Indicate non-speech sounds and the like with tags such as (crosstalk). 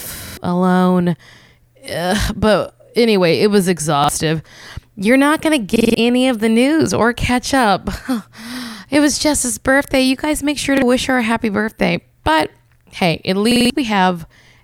enough alone. Ugh, but anyway, it was exhaustive. You're not going to get any of the news or catch up. (laughs) It was Jess's birthday. You guys make sure to wish her a happy birthday. But hey, at least we have